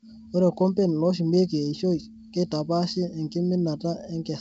Ore komben loshumieki eishoi keitapashi enkiminata